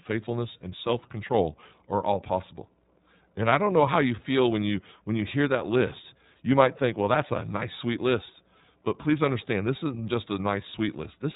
faithfulness, and self-control are all possible. And I don't know how you feel when you when you hear that list. You might think, "Well, that's a nice sweet list." But please understand, this isn't just a nice sweet list. This